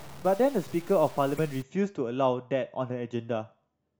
but then the speaker of parliament refused to allow that on the agenda